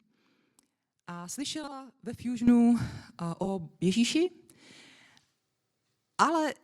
A slyšela ve Fusionu o Ježíši, ale